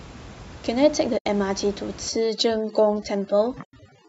Can I Take The M R T to Ci Zheng Gong Temple